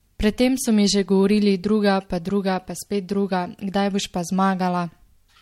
Pred tem so mi že govorili druga, pa druga, pa spet druga, kdaj boš pa zmagala?